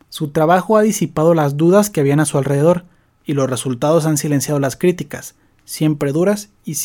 Su trabajo ha disipado las dudas que habían a su alrededor, y los resultados han silenciado las críticas, siempre duras y